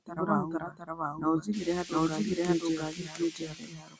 hingũra mũtaratara wa Uber na unjigiĩre handũ ha ngari ĩnjoye kĩharo ya ndege